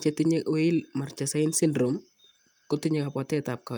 chetinye Weill Marchesaini syndrome kotinye kabwatet ab